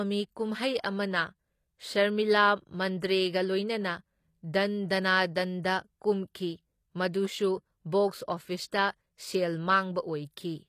ꯃꯃꯤꯀꯨꯝꯍꯩ ꯑꯃꯅ ꯁꯔꯃꯤꯂꯥ ꯃꯟꯗ꯭ꯔꯦꯒ ꯂꯣꯢꯅꯅ ꯙꯟ ꯙꯥꯅꯥ ꯙꯟꯗ ꯀꯨꯝꯈꯤ, ꯃꯗꯨꯁꯨ ꯕꯣꯛꯁ ꯑꯣꯐꯤꯁꯇ ꯁꯦꯜ ꯃꯥꯡꯕ ꯑꯣꯢꯈꯤ꯫